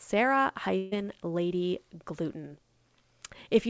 Sarah hyphen Lady Gluten. If you